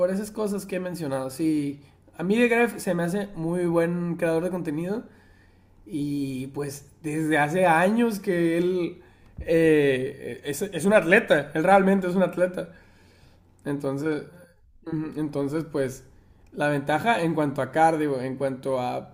por esas cosas que he mencionado, sí, a mí de Gref se me hace muy buen creador de contenido, Y pues desde hace años que él eh, es, es un atleta, él realmente es un atleta. Entonces, ujú, entonces pues la ventaja en cuanto a cardio, en cuanto a